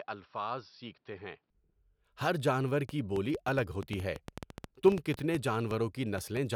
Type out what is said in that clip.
الفاظ سیکھتے ہیں۔ ہر جانور کی بولی الگ ہوتی ہے، تُم کتنے جانوروں کی نسلیں